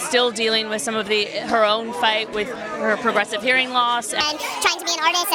still dealing with some of the her own fight with her progressive hearing loss and trying to be an artist